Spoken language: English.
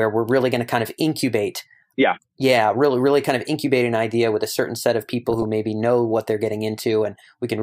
we're really going to kind of incubate yeah. Yeah, really, really kind of incubate an idea with a certain set of people who maybe know what they're getting into, and we can